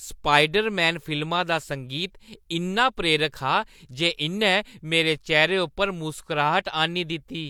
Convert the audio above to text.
Spiderman फिल्मा दा संगीत इन्ना प्रेरक हा जे इʼन्नै मेरे चेह्‌रे उप्पर मुस्कराह्‌ट आह्‌न्नी दित्ती।